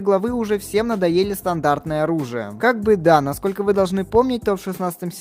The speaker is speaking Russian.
главы уже всем надоели стандартное оружие. Как бы да, насколько вы должны помнить, то в 16